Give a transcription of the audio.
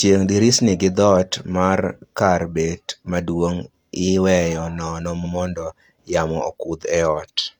dirisni gi dhoot mar kar bet maduong' iweyo nono mondo yamo okudh e ot